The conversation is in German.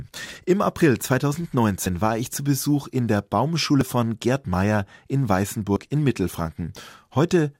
Im April 2019 war ich zu Besuch in der Baumschule von Gerd Meyer in Weißenburg in Mittelfranken. Heute